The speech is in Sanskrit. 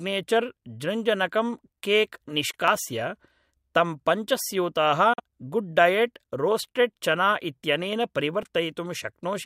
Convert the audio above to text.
सिग्नेचर् जृञ्जनकं केक् निष्कास्य तं पञ्च स्यूताः गुड्डैयेट् रोस्टेड् चना इत्यनेन परिवर्तयितुं शक्नोषि